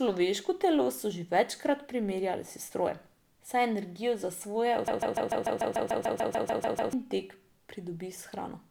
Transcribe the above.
Človeško telo so že večkrat primerjali s strojem, saj energijo za svoje in tek, pridobi s hrano.